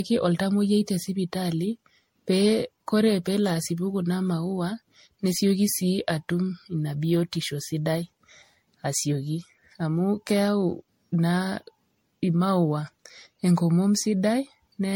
ayaki oltamueyiai te sipitali pee kore peelo asipu kuna maua, nesioki sii atum ina biotisho sidai asioki amu keyau naa i maua enkomom sidai ne